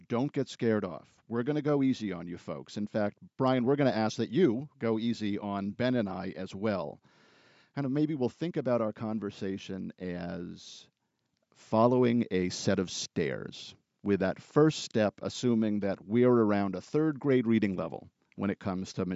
don't get scared off. We're gonna go easy on you folks. In fact, Brian, we're gonna ask that you go easy on Ben and I as well. Kind of maybe we'll think about our conversation as following a set of stairs. With that first step, assuming that we're around a third grade reading level when it comes to